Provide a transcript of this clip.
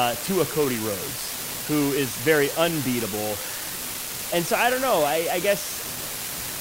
uh, to a Cody Rhodes, who is very unbeatable. And so I don't know. I, I guess